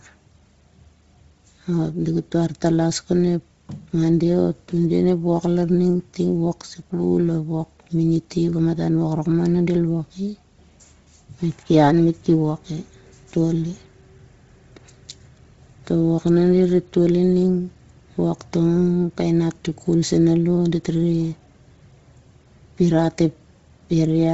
ap di ki war talas kon ep monde oh ep tunde ep lar ning na ep wok sukul oh ep wok komuniti. ep kamatan wok rak moh nah del wok i, met ki han met ki wok i. toh wok nah di re tol i ning wok dit pirat ep eria